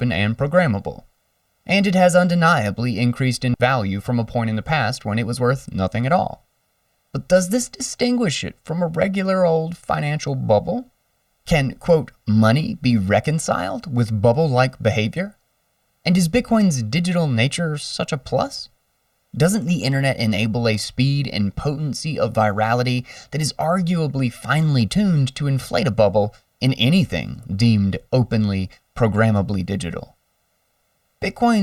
and programmable and it has undeniably increased in value from a point in the past when it was worth nothing at all. But does this distinguish it from a regular old financial bubble? Can, quote, money be reconciled with bubble like behavior? And is Bitcoin's digital nature such a plus? Doesn't the internet enable a speed and potency of virality that is arguably finely tuned to inflate a bubble in anything deemed openly, programmably digital? Bitcoin